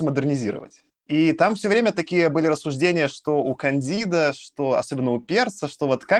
модернизировать. И там все время такие были рассуждения, что у Кандида, что особенно у Перца, что вот как